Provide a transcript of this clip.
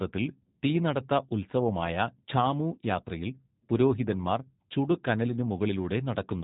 തീനടത്ത ഉത്സവമായ ഝാമു യാത്രയിൽ പുരോഹിതന്മാർ ചുടു കനലിനു മുകളിലൂടെ നടക്കുന്നു.